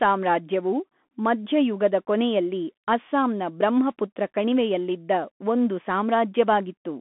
ಸಾಮ್ರಾಜ್ಯವು ಮಧ್ಯಯುಗದ ಕೊನೆಯಲ್ಲಿ ಅಸ್ಸಾಂನ ಬ್ರಹ್ಮಪುತ್ರ ಕಣಿವೆಯಲ್ಲಿದ್ದ ಒಂದು ಸಾಮ್ರಾಜ್ಯವಾಗಿತ್ತು.